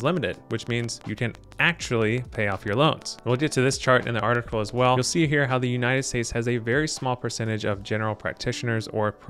limited, which means you can actually pay off your loans. We'll get to this chart in the article as well. You'll see here how the United States has a very small percentage of general practitioners or